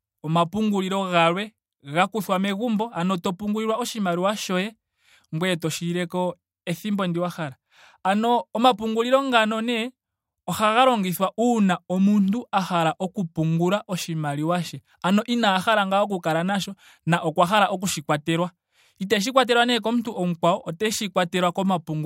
omapungulilo galwe ga kuthwa megumbo. ano to pungulilwa oshimaliwa shoye. ngweye to shi ileko ethimbo ndi wa hala. Ano omapungulilo ngano nee ohaga longithwa uuna omuntu a hala oku pungula oshimaliwa oshimaliwa she. ano inaa hala ngaa oku kala nasho. na okwa hala okushi kwatelwa. ieshi kwatelwa nee komuntu omukwawo oteshi kwatelwa komapungulilo